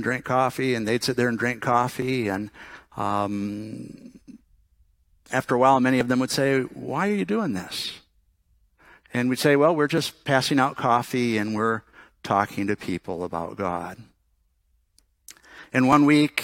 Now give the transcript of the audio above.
drink coffee. And they'd sit there and drink coffee. And um, after a while, many of them would say, Why are you doing this? And we'd say, Well, we're just passing out coffee and we're talking to people about God. And one week,